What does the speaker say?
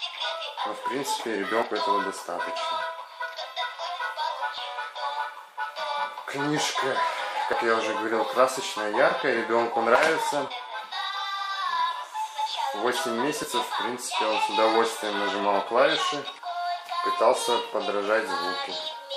Но, в принципе, ребенку этого достаточно. Книжка, как я уже говорил, красочная, яркая, ребенку нравится. 8 месяцев, в принципе, он с удовольствием нажимал клавиши, пытался подражать звуки.